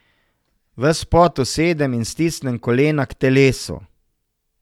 Ves v potu sedem in stisnem kolena k telesu.